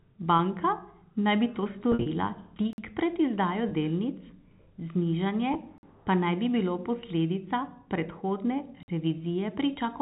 Banka naj bi to storila tik pred izdajo delnic, znižanje pa naj bi bilo posledica predhodne revizije pričakovanj.